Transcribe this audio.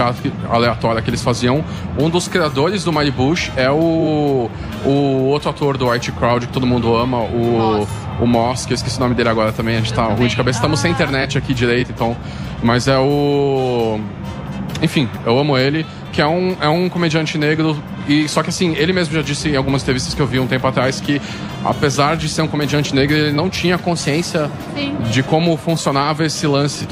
teatro aleatória que eles faziam. Um dos criadores do Mary Bush é o, o outro ator do IT Crowd que todo mundo ama, o, o Moss, que eu esqueci o nome dele agora também, a gente tá ruim de cabeça. Estamos sem internet aqui direito, então mas é o. Enfim, eu amo ele, que é um, é um comediante negro. E só que assim, ele mesmo já disse em algumas entrevistas que eu vi um tempo atrás que, apesar de ser um comediante negro, ele não tinha consciência Sim. de como funcionava esse lance